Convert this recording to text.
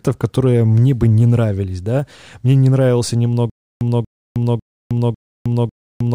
которые мне бы не нравились, да. Мне не нравился немного